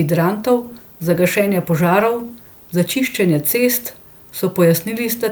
hidrantov, za gašenje požarov, za čiščenje cest, so pojasnili